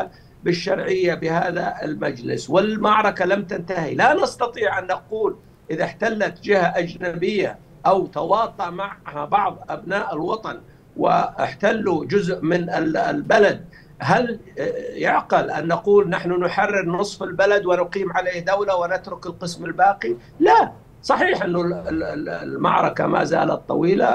بالشرعيه بهذا المجلس، والمعركه لم تنتهي، لا نستطيع ان نقول اذا احتلت جهه اجنبيه او تواطى معها بعض ابناء الوطن واحتلوا جزء من البلد هل آه، يعقل ان نقول نحن نحرر نصف البلد ونقيم عليه دوله ونترك القسم الباقي؟ لا، صحيح انه المعركه ما زالت طويله